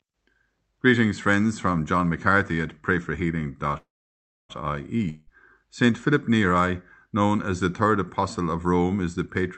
Greetings, friends, from John McCarthy at prayforhealing.ie. St. Philip Neri, known as the third apostle of Rome, is the patron